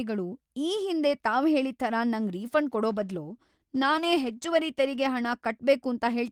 ಈ ಹಿಂದೆ‌ ತಾವ್ ಹೇಳಿದ್‌ ಥರ ನಂಗ್ ರೀಫಂಡ್ ಕೊಡೋ ಬದ್ಲು ನಾನೇ ಹೆಚ್ಚುವರಿ ತೆರಿಗೆ ಹಣ ಕಟ್ಬೇಕೂಂತ